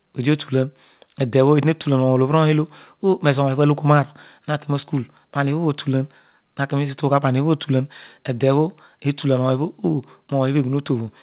pedi otularn edebho eedi hetuham olobhi ohu olo oh ezo oory obho alogho paar hakines ituughaghe pa mobho otulan etebho tetulan ohy obho ony obiro eghun otuobho